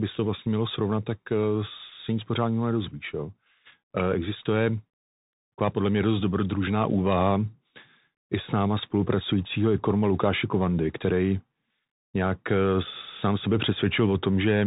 by se to vlastně mělo srovnat, tak eh, se nic pořádného nedozvíš. Jo? Existuje taková podle mě dost dobrodružná úvaha i s náma spolupracujícího ekonoma Lukáše Kovandy, který nějak eh, sám sebe přesvědčil o tom, že